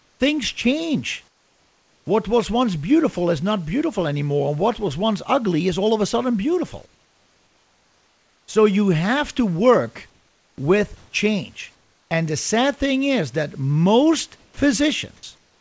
Things change. What was once beautiful is not beautiful anymore, and what was once ugly is all of a sudden beautiful. So you have to work with change. And the sad thing is that most physicians,